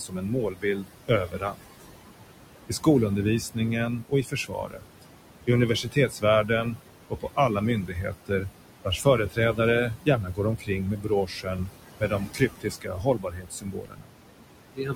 som en målbild överallt. I skolundervisningen och i försvaret, i universitetsvärlden och på alla myndigheter vars företrädare gärna går omkring med broschen med de kryptiska hållbarhetssymbolerna. Egentligen